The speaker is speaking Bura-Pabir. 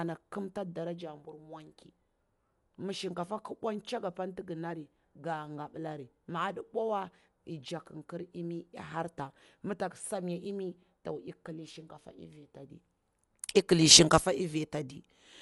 ana kimta daraja buru mwanki, mi shinkafa ki bwa tchanga pani ti gi nari nga gabilari, mi adi bwawa jakirkir imi harta, mitak samnya imi to ik kili shinkafa ivi tadi,